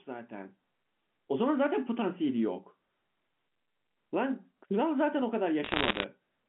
zaten. O zaman zaten potansiyeli yok. Lan kral zaten o kadar yaşamadı.